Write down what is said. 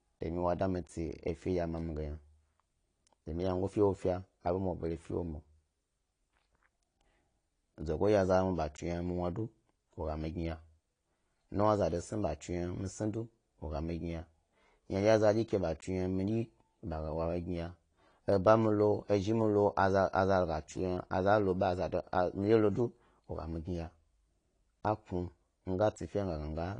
domin wa da mi tsi efe ndye a ma mi ge yna domin wyegofe ndye fe abo mwabare fe ewo niyi lo zogo ndye azawnu ba tsugna mi wnu do wo ga mi gnaya, nuwna ndye a zawnu ba tsugna mi wnu do wo ga mi gnaya, nuwna ndye a zado sni ba tsu yna mi sni do wo ga mi gnaya, yanadyi ndye azado dyi ba tsu yna mi dyi do wo ga mi gnaya, aba mi lo ezhi milo, a za aza ga tsu yna, midye lo do wo ga mi gnaya, aknu ndye ga tsi efe hna ngna miga